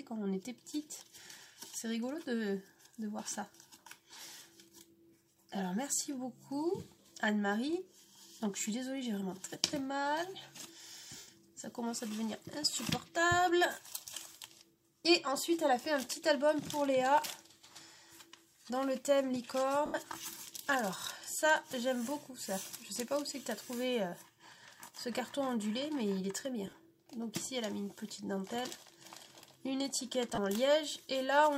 quand on était petite. C'est rigolo de, voir ça. Alors merci beaucoup Anne-Marie. Donc je suis désolée, j'ai vraiment très très mal. Ça commence à devenir insupportable. Et ensuite, elle a fait un petit album pour Léa dans le thème licorne. Alors, ça, j'aime beaucoup ça. Je sais pas où c'est que tu as trouvé euh, ce carton ondulé, mais il est très bien. Donc ici, elle a mis une petite dentelle. Une étiquette en liège. Et là,